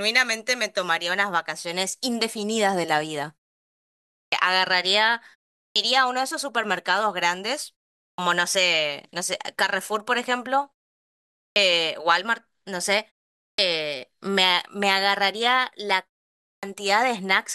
genuinamente me tomaría unas vacaciones indefinidas de la vida. Que agarraría, iría a uno de esos supermercados grandes, como no sé, no sé, Carrefour, por ejemplo, eh, Walmart, no sé. eh, me, me agarraría la cantidad de snacks